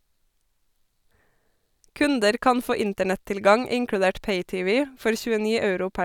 Kunder kan få internett-tilgang inkludert pay-tv for 29 euro per